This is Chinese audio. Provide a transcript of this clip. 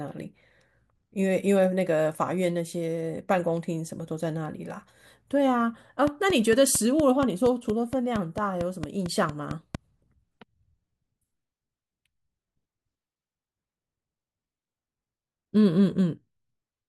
那里，因为因为那个法院那些办公厅什么都在那里啦。对啊，啊，那你觉得食物的话，你说除了分量很大，有什么印象吗？嗯嗯嗯，